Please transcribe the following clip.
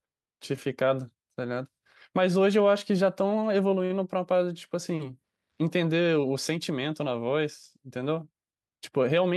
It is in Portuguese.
robotificada, tá ligado? Mas hoje eu acho que já estão evoluindo pra uma parada de, tipo assim, entender o sentimento na voz, entendeu? Tipo, realmente